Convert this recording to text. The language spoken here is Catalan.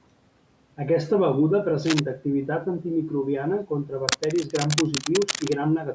Aquesta beguda presenta activitat antimicrobiana contra bacteris Gram positius i Gram